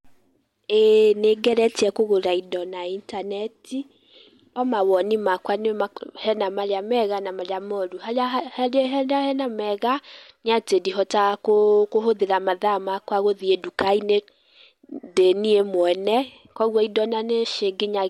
ĩĩ nĩngeretie kũgũra indo na intaneti, no mawoni makwa hena marĩa mega na marĩa moru. Harĩa hena mega nĩ atĩ ndihotaga kũhũthĩra mathaa makwa gũthiĩ ndũka-inĩ ndĩ niĩ mwene, koguo indo na nĩ cinginyagĩra.